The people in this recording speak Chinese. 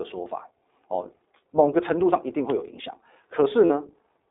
说法哦。某个程度上一定会有影响，可是呢，